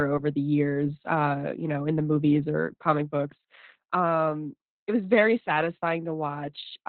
over the years, uh, you know, in the movies or comic books. Um, it was very satisfying to watch.